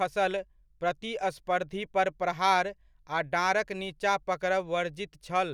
खसल प्रतिस्पर्धी पर प्रहार आ डाँढक नीचाँ पकड़ब वर्जित छल।